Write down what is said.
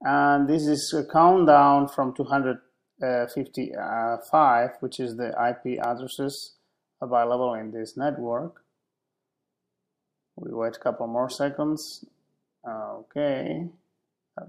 And this is a countdown from 255, which is the IP addresses available in this network. We wait a couple more seconds. Okay, that's